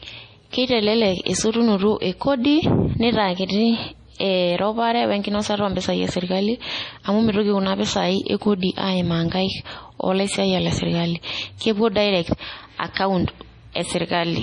Kitelelek esotunoto ekodi nitaa kiti eropare we nkinosata o mpisai esirkali, amu mitoki kuna pisai ekodi aimaa nkaik o laisiayiak le sirkali. Kepuo direct account esirkali.